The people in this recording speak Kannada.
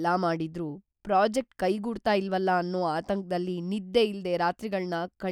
ಮಾಡಿದ್ರೂ ಪ್ರಾಜೆಕ್ಟ್‌ ಕೈಗೂಡ್ತಾ ಇಲ್ವಲ ಅನ್ನೋ ಆತಂಕ್ದಲ್ಲಿ ನಿದ್ದೆಯಿಲ್ದೇ ರಾತ್ರಿಗಳ್ನ